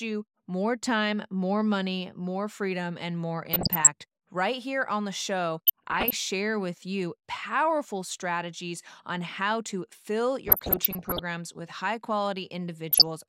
you more time, more money, more freedom, and more impact. Right here on the show, I share with you powerful strategies on how to fill your coaching programs with high quality individuals.